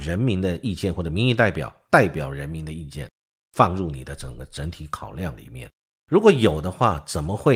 人民的意见或者民意代表代表人民的意见？放入你的整个整体考量里面，如果有的话，怎么会